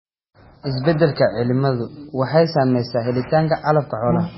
Isbeddelka cimiladu waxay saamaysaa helitaanka calafka xoolaha.